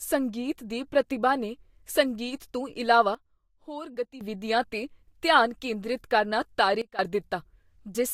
ਸੰਗੀਤ ਦੀ ਪ੍ਰਤਿਭਾ ਨੇ ਸੰਗੀਤ ਤੋਂ ਇਲਾਵਾ ਹੋਰ ਗਤੀਵਿਧੀਆਂ 'ਤੇ ਧਿਆਨ ਕੇਂਦਰਤ ਕਰਨਾ ਤਾਰੇ ਕਰ ਦਿੱਤਾ ਜਿਸ